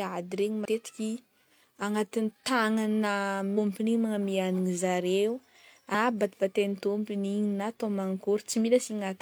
miady regny matetiky agnatign'ny tagnana tômpony i maname hanigny zareo, na batibataign'ny tompony igny na atao magn'kôry tsy mila asigna